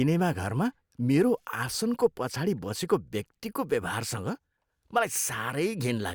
सिनेमाघरमा मेरो आसनको पछाडि बसेको व्यक्तिको व्यवहारसँग मलाई साह्रै घिन